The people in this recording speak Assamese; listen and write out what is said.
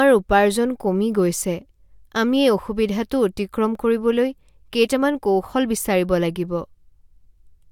উপাৰ্জন কমি গৈছে! আমি এই অসুবিধাটো অতিক্ৰম কৰিবলৈ কেইটামান কৌশল বিচাৰিব লাগিব।